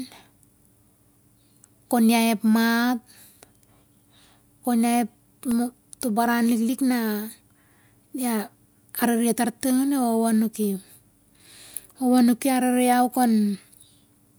kon yai ep ma't, kon yai to' baran liklik. Arere tar ting one wowo anuki. E wowo anuki i arere iau kon